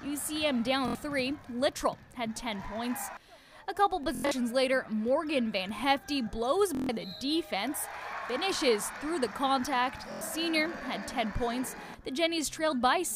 UCM down three. Littrell had 10 points. A couple possessions later, Morgan Van Hefty blows by the defense finishes through the contact. The senior had 10 points. The Jennies trailed by